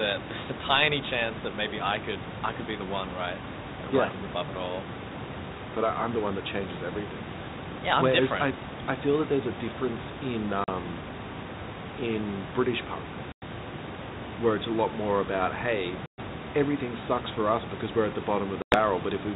that there's a tiny chance that maybe I could I could be the one right that yeah. rises above it all. But I, am the one that changes everything. Yeah, I'm Whereas different. i feel that there's a difference in um, in British punk where it's a lot more about, hey, everything sucks for us because we're at the bottom of the barrel but if we